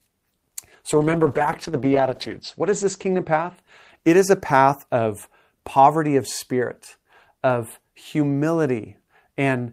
So remember back to the Beatitudes. What is this kingdom path? It is a path of poverty of spirit, of humility and